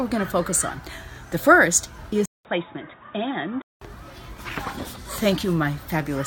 we're going to focus on. The first is placement. And thank you, my fabulous